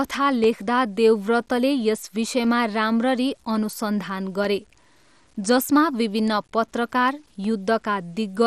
लेख्दा, देवव्रतले यस विषयमा राम्ररी अनुसन्धान गरे, जसमा विभिन्न पत्रकार, युद्धका दिग्गज